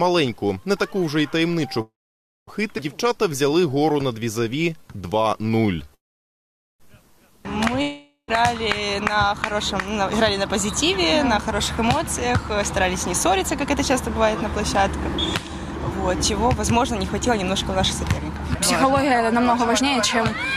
маленьку, не таку вже й таємничу хитрість, дівчата взяли гору над візаві 2-0 играли на хорошем, на, играли на позитиве, на хороших эмоциях, э, старались не ссориться, как это часто бывает на площадках. Вот, чего, возможно, не хватило немножко у наших соперников. Психология намного важнее, чем